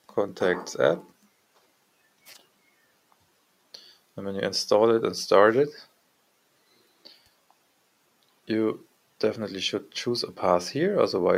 contacts app and when you install it and start it you definitely should choose a path here